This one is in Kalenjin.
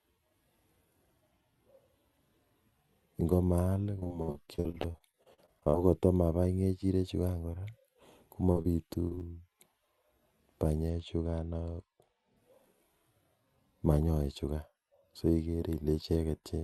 ndamaal komakiyoldoi agokot komabai ngejirek chukan kora komabiitun banyek chu ak manyoek chugan soigere ile icheget che